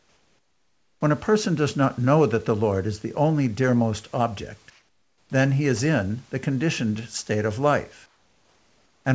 When a person does not know that the Lord is the only dearmost object, then he is in the conditioned state of life. And